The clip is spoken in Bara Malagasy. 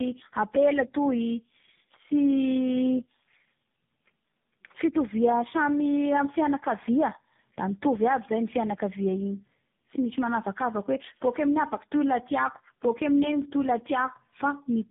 apela toy tsy fitovia amy samy fianakavia da mitovy aby zay ny fianakia igny tsy misy manavakavaky hoe boka amy abako toy la tiako boka amy neniko toy la tiako fa